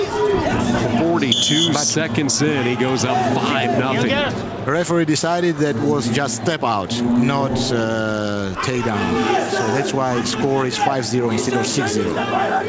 42 seconds in, he goes up 5 nothing. Referee decided that was just step out, not uh, takedown. So that's why score is 5-0 instead of 6-0.